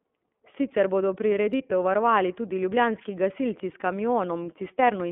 Sicer bodo prireditev varovali tudi ljubljanski gasilci s kamionom cisterno